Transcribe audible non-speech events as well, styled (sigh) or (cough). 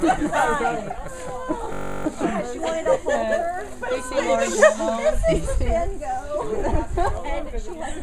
(laughs) Oh, that's not (laughs) right. She wanted to hold her. Casey Lawrence at home. Bingo. And she has